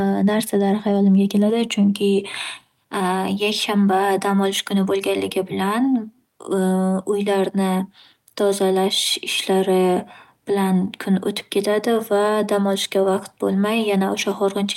narsalar hayolimga keladi, chunki yakshanba dam olish bo'lganligi bilan uylarni tozalash ishlari bilan kun o'tib ketadi va dam olishga vaqt bo'lmay yana o'sha xorg'inchilik